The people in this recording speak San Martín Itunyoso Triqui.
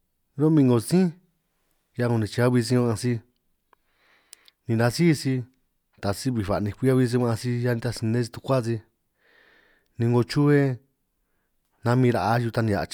run' min 'ngo sí hiaj 'ngo nane che abi sij ba'anj sij ni nasíj sij, taj si bij ba'ninj kwi abi si ba'anj sij ñan nitaj si nne sij tukua sij, ni 'ngo chube ni namin ra'a chuj ta nihia'